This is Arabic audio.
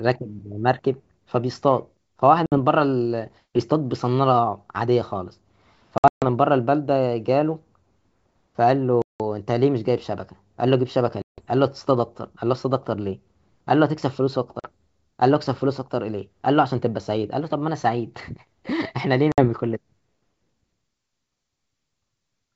راكب مركب فبيصطاد فواحد من بره ال... بيصطاد بصنارة عادية خالص فواحد من بره البلدة جاله فقال له أنت ليه مش جايب شبكة؟ قال له جيب شبكة قال له تصطاد أكتر قال له اصطاد أكتر ليه؟ قال له هتكسب فلوس أكتر قال له اكسب فلوس أكتر ليه؟ قال له عشان تبقى سعيد قال له طب ما أنا سعيد احنا ليه نعمل كل